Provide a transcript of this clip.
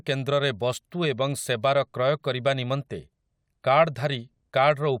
ବିକ୍ରୟକେନ୍ଦ୍ରରେ ବସ୍ତୁ ଏବଂ ସେବାର କ୍ରୟ କରିବା ନିମନ୍ତେ କାର୍ଡଧାରୀ କାର୍ଡର